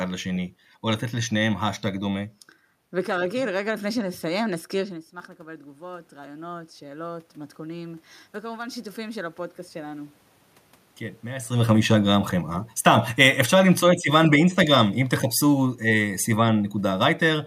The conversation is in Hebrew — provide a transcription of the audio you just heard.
לשני, או לתת לשניהם האשטג דומה. וכרגיל, רגע לפני שנסיים, נזכיר שנשמח לקבל תגובות, רעיונות, שאלות, מתכונים, וכמובן שיתופים של הפודקאסט שלנו. כן, 125 גרם חמאה. סתם, אה, אפשר למצוא את סיוון באינסטגרם, אם תחפשו אה, סיוון נקודה רייטר,